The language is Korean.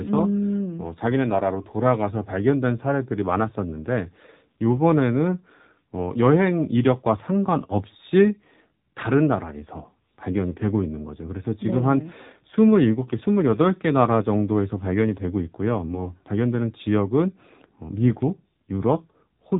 음. 어, 자기네 나라로 돌아가서 발견된 사례들이 많았었는데, 요번에는 어, 여행 이력과 상관없이 다른 나라에서 발견이 되고 있는 거죠. 그래서 지금 네. 한 27개, 28개 나라 정도에서 발견이 되고 있고요. 뭐 발견되는 지역은 어, 미국, 유럽,